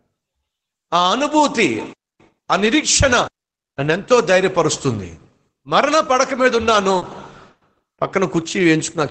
ఆ అనుభూతి ఆ నిరీక్షణ నన్ను ఎంతో ధైర్యపరుస్తుంది మరణ పడక మీద ఉన్నాను పక్కన కుర్చీ వేయించుకున్న